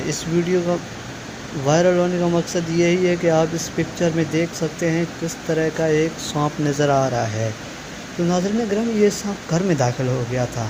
इस वीडियो का वायरल होने का मकसद यही है कि आप इस पिक्चर में देख सकते हैं किस तरह का एक सांप नज़र आ रहा है तो नाजरन ग्रह ये सांप घर में दाखिल हो गया था